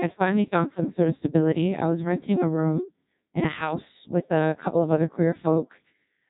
had finally found some sort of stability. I was renting a room in a house with a couple of other queer folk,